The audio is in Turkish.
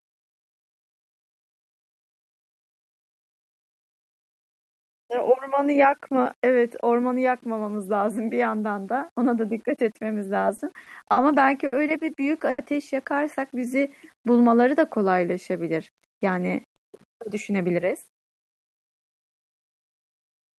Ya Ormanı yakma. Evet, ormanı yakmamamız lazım bir yandan da. Ona da dikkat etmemiz lazım. Ama belki öyle bir büyük ateş yakarsak bizi bulmaları da kolaylaşabilir. Yani bunu da düşünebiliriz.